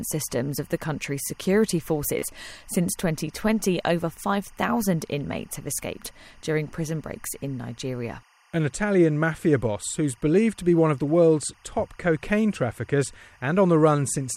systems of the country's security forces. Since 2020, over 5,000 inmates have escaped during prison breaks in Nigeria. An Italian mafia boss who's believed to be one of the world's top cocaine traffickers and on the run since